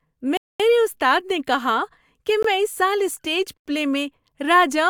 میرے استاد نے کہا کہ میں اس سال اسٹیج پلے میں راجا